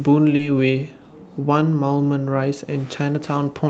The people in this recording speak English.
Boon Lay Way one Moulmein Rise and Chinatown Point